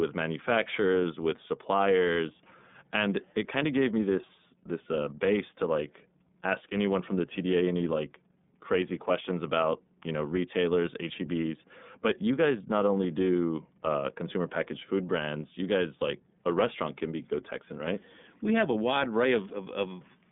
with manufacturers, with suppliers, and it kind of gave me this this uh, base to like ask anyone from the TDA any like crazy questions about you know retailers, HEBs. But you guys not only do uh, consumer packaged food brands, you guys like a restaurant can be Go Texan, right? We have a wide array of, of, of